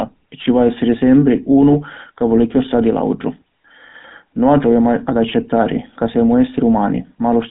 e ci va a essiri sempri unu ca voli chiossai di l’autru. Nuatri avemu ad accettari ca semu essiri umani ma a lu